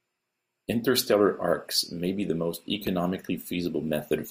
Interstellar arks may be the most economically feasible method of